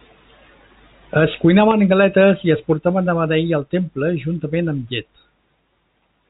Es cuinaven galetes i es portaven a beneir al temple juntament amb llet.